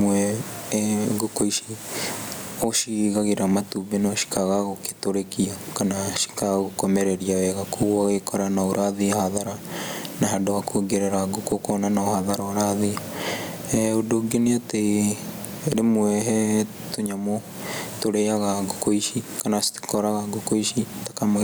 ngũkũ ici ũcigagĩra matumbĩ na cikaga gũgĩtũrĩkia kana cikaga gũkomereria wega, kogwo ũgagĩkora no ũrathiĩ hathara na handũ wa kwongerera ngũkũ ukona no hathara ũrathiĩ. Ũndũ ũngĩ nĩ atĩ rĩmwe we tũnyamũ tũrĩaga ngũkũ ici kana cikoraga ngũkũ ici, ta kamwe